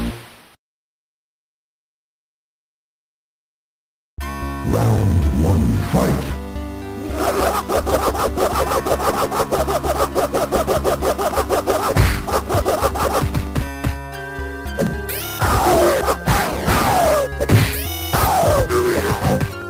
Round one, fight.